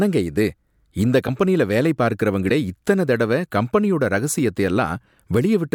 என்னங்க இது! இந்த கம்பெனில வேலை பார்க்கறவங்களே இத்தன தடவ கம்பெனியோட ரகசியத்த எல்லாம் வெளியே